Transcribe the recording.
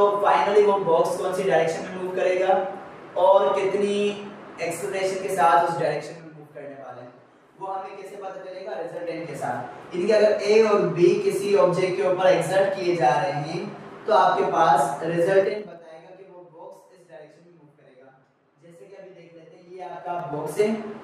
finally वो box कौन सी डायरेक्शन में मूव करेगा और कितनी एक्सलेशन के साथ उस डायरेक्शन में मूव करने वाले हैं वो हमें कैसे पता चलेगा रिजल्टेंट के साथ इनके अगर ए और बी किसी ऑब्जेक्ट के ऊपर एक्सर्ट किए जा रहे हैं तो आपके पास रिजल्टेंट बताएगा कि वो बॉक्स इस डायरेक्शन में मूव करेगा जैसे कि अभी देख लेते हैं ये आपका बॉक्स है